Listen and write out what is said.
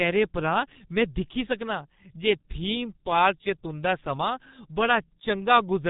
चेह्‌रे परा में दिक्खी सकनां जे थीम पार्क च तुं'दा समां बड़ा चंगा गुजरा